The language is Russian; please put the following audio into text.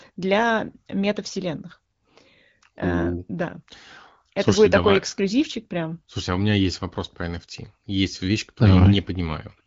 для метавселенных. Mm. Да. Это Слушайте, будет давай... такой эксклюзивчик прям. Слушай, а у меня есть вопрос про NFT. Есть вещь, которую давай. я не понимаю